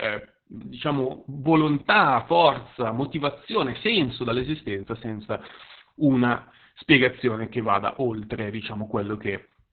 eh, diciamo, volontà, forza, motivazione, senso dall'esistenza senza una spiegazione che vada oltre, diciamo, quello che